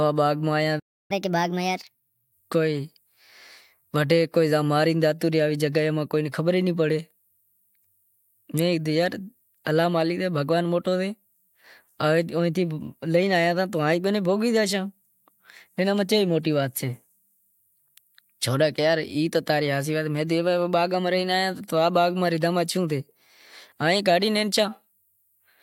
باغ میں کوئی وڈھے زاں ماری زاتو رے تو ایئے زگہے میں کوئی ناں خبر ئی ناں پڑے میں کہیو الا مالک سے ای ماں چے موٹی وات سے، سورا کہیں ای تاری ہاسی وات سے،